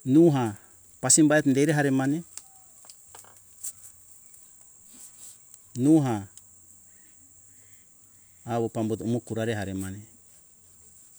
nuha pasimbate dere harim mane nuha awo pambuto umo kurari are mane